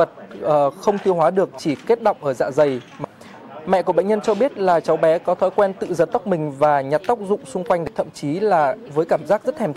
uh, không tiêu hóa được chỉ kết động ở dạ dày mà Mẹ của bệnh nhân cho biết là cháu bé có thói quen tự giật tóc mình và nhặt tóc rụng xung quanh để thậm chí là với cảm giác rất thèm